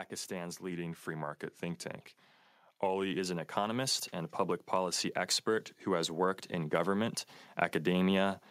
Pakistan's leading free market think tank. Ali is an economist and public policy expert who has worked in government, academia,